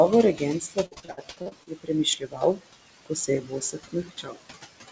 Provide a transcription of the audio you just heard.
regentstvo bo kratko, je premišljeval, ko se je vosek mehčal.